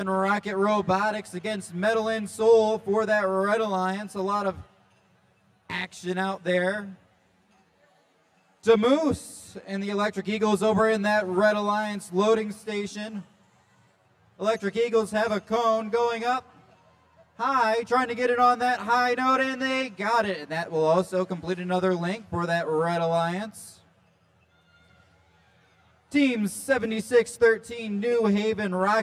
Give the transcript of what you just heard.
Rocket Robotics against Metal and Soul for that Red Alliance. A lot of action out there. Damoose and the Electric Eagles over in that Red Alliance loading station. Electric Eagles have a cone going up high, trying to get it on that high node, and they got it. And that will also complete another link for that Red Alliance. Team 7613 New Haven Rocket